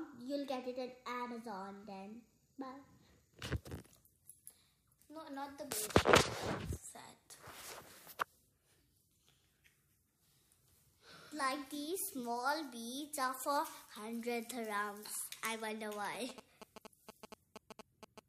You'll get it at Amazon then. Bye. No, not the basic set. like these small beads are for 100 dirhams. I wonder why.